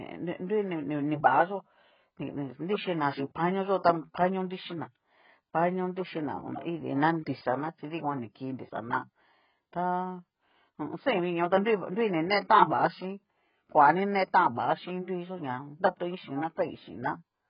nruni ni va yó'o nrixhina chín pañoyo ta paño nrixhina, paño nruxhina dono idina, nrixana dikuan chí dikuan ni kinri xa'náa, ta ho o on. xain viñóo, ta nru ni ne tan vaxhín kua ni ne tan vaxhín nruiyo ña nratoin xhina kain xhina,